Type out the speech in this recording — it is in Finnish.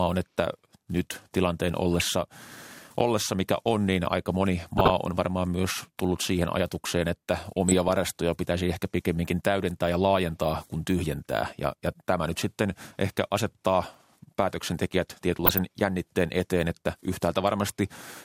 on, että nyt tilanteen ollessa, ollessa mikä on, niin aika moni maa on varmaan myös tullut siihen ajatukseen, että omia varastoja pitäisi ehkä pikemminkin täydentää ja laajentaa kuin tyhjentää. Ja, ja tämä nyt sitten ehkä asettaa päätöksentekijät tietynlaisen jännitteen eteen, että yhtäältä varmasti